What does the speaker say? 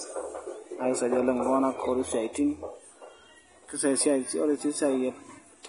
naa kisaidia oleng iltung'anak otii siaitin , kisai... ore sii esiai eeh